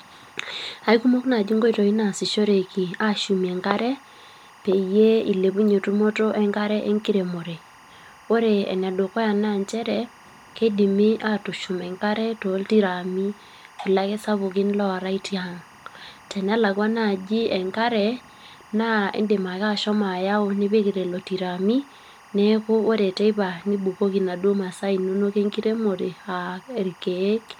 Eikumok naaji nkoitoi nasishoreki ashumie enkare peyie eilepunye tumoto enkare enkiremore ,ore enedukuya naa nchere keidimi atushum enkare toltiraami kulo ake sapukin lootae tiang. Tenelakwa naaji enkare na indim ake ashomo ayau nipik lelo tiraami, neeku ore teipa nibukoki naduo masaa inonok enkiremore aa ikeek